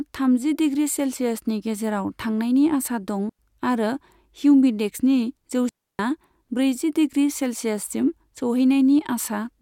थामजि डिग्री सेल्सियासनि गेजेराव थांनायनि आसा दं आरो हिउमिडेक्सनि जौसिना ब्रैजि डिग्री सेल्सियससिम सौहैनायनि आसा